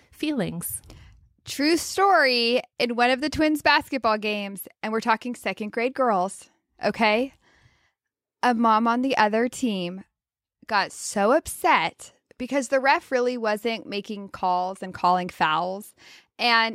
feelings. True story in one of the twins' basketball games, and we're talking second grade girls, okay? A mom on the other team got so upset because the ref really wasn't making calls and calling fouls. And